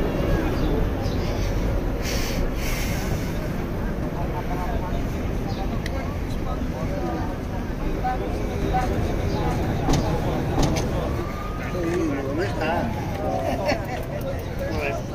É,